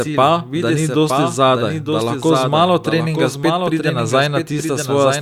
cilj, vidi se pa, da ni dosti zadaj, da lahko z malo treninga spet pride nazaj